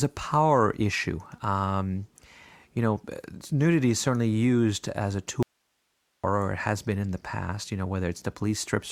a power issue. Um, you know, nudity is certainly used as a tool power, or it has been in the past. You know, whether it's the police strip